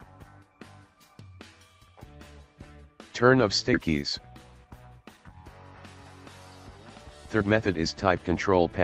Turn off sticky keys. Third method is type control